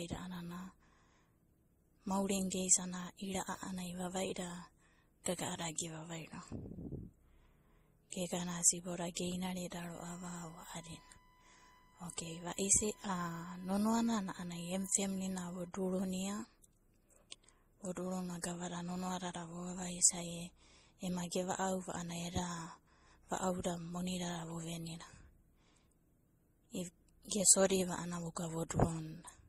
vaida a'anana maurina geisanava ira'a a'anai vavaida gaga'adada gevavai gegana siboda geinarida ro'ava. Okei va'isina nonoanana a'anai em femlina voduruna voduruna gavada nonoadada vuvavai. Ema geva'au va a'anai a'a va'auda monidada badina gesodiva a'ana voga vodurunda.